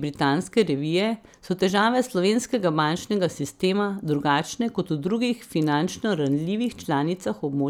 britanske revije, so težave slovenskega bančnega sistema drugačne kot v drugih finančno ranljivih članicah